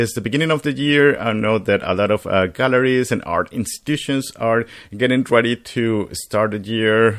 the beginning of the year. I know that a lot of uh, galleries and art institutions are getting ready to start the year